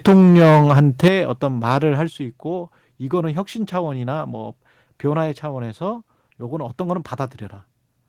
대통령한테 어떤 말을 할 수 있고 이거는 혁신 차원이나 뭐 변화의 차원에서 요거는 어떤 거는 받아들여라